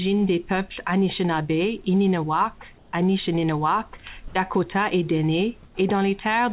des peuples Anishinaabe, Ininawak, Anishininawak, Dakota et Dene, et dans les terres